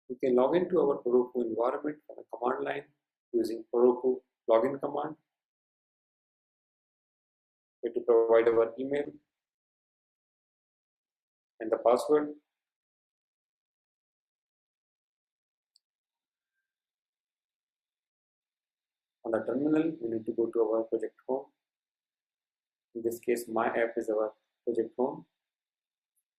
We can log into our Heroku environment from the command line using Heroku login command. We have to provide our email and the password. On the terminal, we need to go to our project home this case my app is our project home